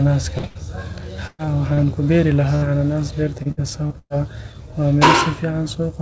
cananaaska. Haa, waxaan ku beeri lahaa cananaas beertayda sababtoo ah waa miro si fiican suuqa